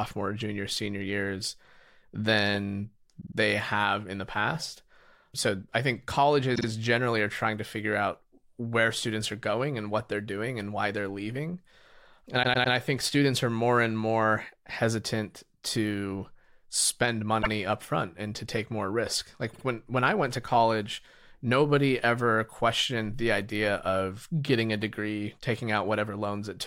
sophomore, junior, senior years than they have in the past. So I think colleges generally are trying to figure out where students are going and what they're doing and why they're leaving. And I think students are more and more hesitant to spend money up front and to take more risk. Like when when I went to college, nobody ever questioned the idea of getting a degree, taking out whatever loans it